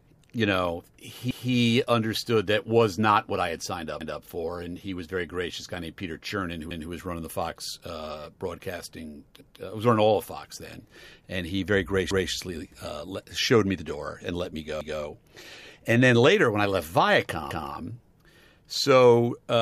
you know, he understood that was not what I had signed up for, and he was very gracious. guy named Peter Chernin, who was running the Fox uh, broadcasting, uh, was running all of Fox then, and he very graciously uh, let, showed me the door and let me go. And then later, when I left Viacom, so